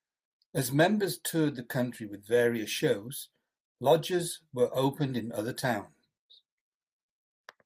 As members toured the country with various shows, lodges were opened in other towns.